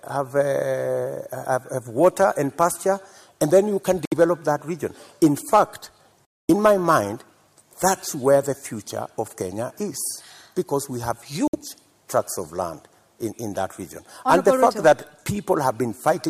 have, uh, have, have water and pasture, and then you can develop that region. In fact, in my mind, that's where the future of Kenya is, because we have huge tracts of land in, in that region. Honorable and the fact that people have been fighting